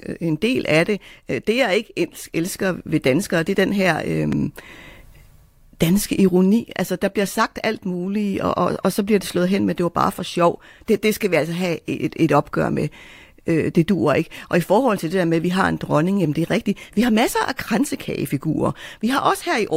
Øh, en del af det. Øh, det, jeg ikke elsker ved danskere, det er den her øh, danske ironi. Altså, der bliver sagt alt muligt, og, og, og så bliver det slået hen med, at det var bare for sjov. Det, det skal vi altså have et, et opgør med øh, det duer ikke. Og i forhold til det der med, at vi har en dronning, jamen det er rigtigt. Vi har masser af kransekagefigurer. Vi har også her i